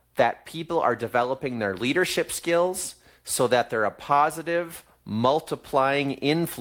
that people are developing their leadership skills so that they're a positive, multiplying influence